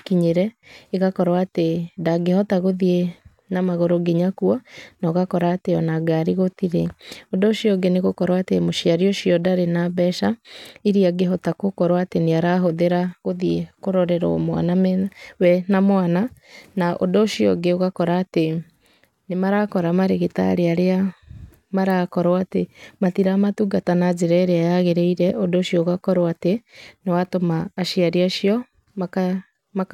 mĩkinyĩre ĩgakorwo atĩ, ndangĩhota gũthiĩ na magũrũ, nginya kuo, na ũgakora atĩ ona ngari gũtirĩ. Ũndũ ũcio ũngĩ nĩ gũkorwo mũciari ũcio ndarĩ na mbeca iria angĩkorwo atĩ nĩ arahũthĩra gũthiĩ kũrorerwo mwana, wee na mwana, na ũndũ ũcio ũngĩ ũgakora atĩ nĩmarakora atĩ marĩgĩtarĩ arĩa marakorwo atĩ matiramatungata na njĩra ĩrĩa yagĩrĩire, ũndũ ũcio ũgakorwo atĩ, nĩwatũma aciari acio maka.